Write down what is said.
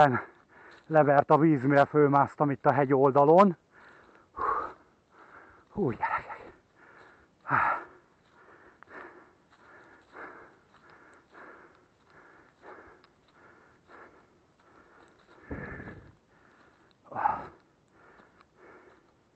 levert a víz, mire fölmásztam itt a hegyoldalon. Hú, hú gyerekek.